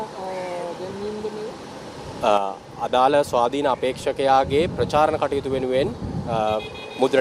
ගැනීමද අදාළ ස්වාධීන අපේක්ෂකයාගේ ප්‍රචාරණ කටයුතු වෙනුවෙන් මුද්‍රණය